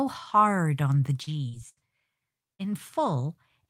hard on the G's. In full,